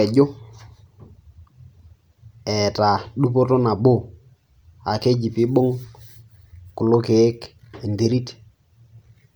orkeju, eeta dupoto nabo, aah keji peyie eibung' kulo keek enterit